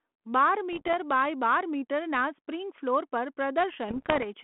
bar metre by બાર મીટરના spring floor પર પ્રદર્શન કરે